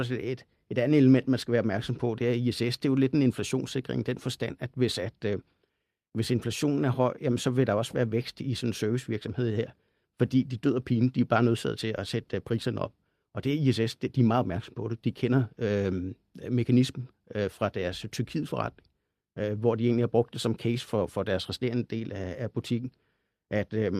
også, at et, et andet element, man skal være opmærksom på, det er ISS, det er jo lidt en inflationssikring, den forstand, at hvis, at, øh, hvis inflationen er høj, jamen, så vil der også være vækst i sådan en servicevirksomhed her fordi de døde af pine, de er bare nødsaget til at sætte øh, priserne op. Og det er ISS, de er meget opmærksomme på det. De kender øh, mekanismen øh, fra deres Tyrkiet-forretning, øh, hvor de egentlig har brugt det som case for, for deres resterende del af, af butikken, at øh,